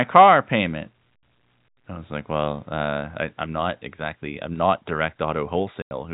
car payment. I was like, Well, uh, I, am not exactly, I'm not direct auto wholesale who